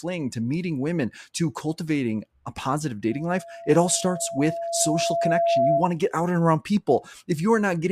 fling, to meeting women, to cultivating a positive dating life, it all starts with social connection. You want to get out and around people. If you are not